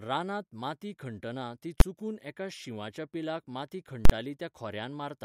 रानांत माती खणटना ती चुकून एका शिंवाच्या पिलाक माती खणटाली त्या खोर्यान मारता.